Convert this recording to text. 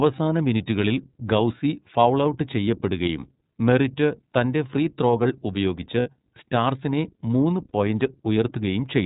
അവസാന മിനിറ്റുകളിൽ Gauci foul out ചെയ്യപ്പെടുകയും മെറിറ്റ് തന്റെ ഫ്രീത്രോകൾ ഉപയോഗിച്ച് സ്റ്റാർസിനെ മൂന്ന് പോയിന്റ് ഉയർത്തുകയും ചെയ്തു.